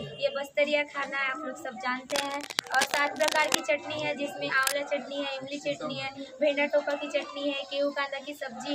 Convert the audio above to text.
ये बस्तरिया खाना है आप लोग सब जानते हैं और सात प्रकार की चटनी है जिसमें आंवला चटनी है इमली चटनी है भेंडा टोपा की चटनी है केहू कांदा की सब्जी